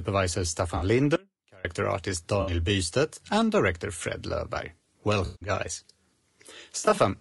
supervisor Stefan Linder, character artist Daniel Bystedt, and director Fred Löberg. Welcome, guys. Stefan,